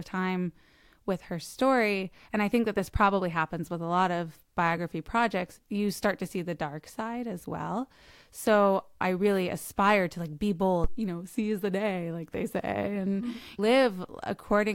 time with her story. And I think that this probably happens with a lot of biography projects. You start to see the dark side as well. So I really aspire to like be bold, you know, seize the day, like they say, and mm-hmm. live according